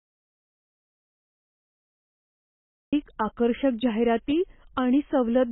अधिक आकर्षक जाहिराती आणि सवलत